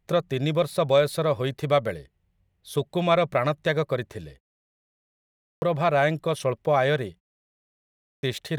ମାତ୍ର ତିନି ବର୍ଷ ବୟସର ହୋଇଥିବାବେଳେ, ସୁକୁମାର ପ୍ରାଣତ୍ୟାଗ କରିଥିଲେ ସୁପ୍ରଭା ରାୟଙ୍କ ସ୍ୱଳ୍ପ ଆୟରେ ତିଷ୍ଠି